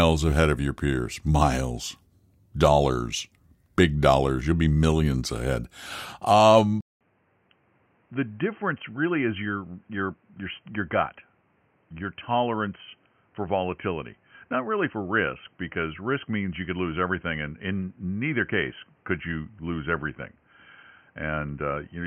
ahead of your peers, miles, dollars, big dollars. You'll be millions ahead. Um, the difference really is your your your your gut, your tolerance for volatility. Not really for risk, because risk means you could lose everything, and in neither case could you lose everything. And uh, you know